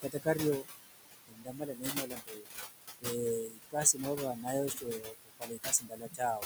kata kario ndamala nenyola mbu ikasi noova nayo sohola ikasi ndala tawe,